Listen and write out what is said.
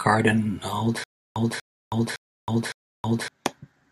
Cardonald